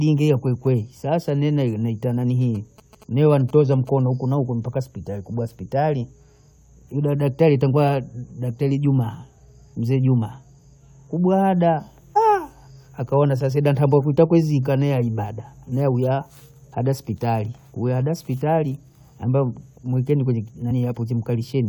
dingia kwelikweli, sasa nineyo nita nanihii mi wantoza mkono huku na huku mpaka spitali kubwa spitali ida daktari itengwa daktari juma mzee juma kubwada akaona saa saba ntambwa kuita kuzika miaya ya ibada, mauya kaenda spitali wiyaaba spitali ambwa mwekeni kwenye ki- kinanii hapo mkalisheni